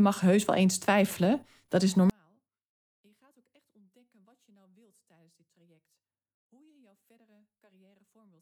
mag heus wel eens twijfelen, dat is normaal. je gaat ook echt ontdekken wat je nou wilt tijdens dit traject, hoe je jouw verdere carrière vorm wilt